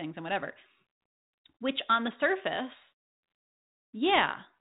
things and whatever. Which on the surface, yeah,